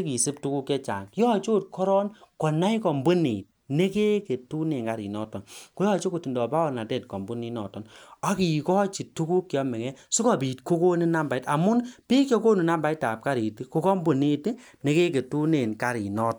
kesub tukuk chechang yoche korong konai kambunit nekeketunen kariniton baornatet kambunit noton agikochi tuguk cheomege asigobit kogonin namba bik chegonu nambai tab karit Kobo kambunit negegetune karinoton